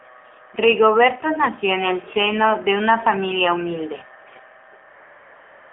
Rigoberto nació en el seno de una familia humilde.